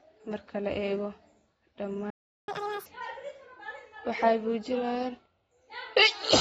marka la eego dhammaan arrimahaas waxay muujinayaan